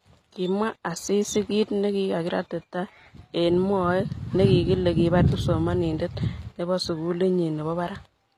kimwa Asisi kiit nekikiratita eng mwae nekikile kibar kipsomaninde nebo sukulitnyin nebo barak